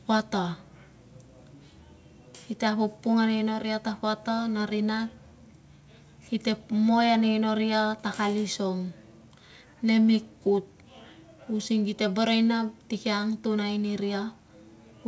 pata, kite apupung a nei no ria ta pata na ri nat kite moi anei no ria ta kalisong, nem i kut using kite boro i nap ti ki angtunai ni ria